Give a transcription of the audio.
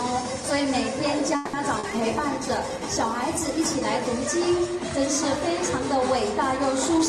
哦。所以每天家长陪伴着小孩子一起来读经，真是非常的伟大又殊